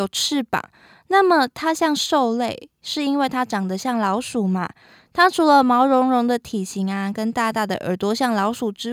翅膀；那么它像兽类，是因为它长得像老鼠嘛。它除了毛茸茸的体型啊，跟大大的耳朵像老鼠之